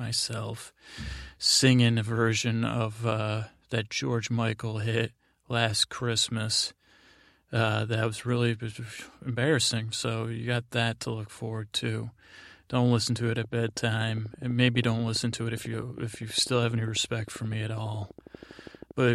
myself singing a version of uh, that George Michael hit last Christmas. Uh, that was really embarrassing. So you got that to look forward to. Don't listen to it at bedtime, and maybe don't listen to it if you if you still have any respect for me at all. But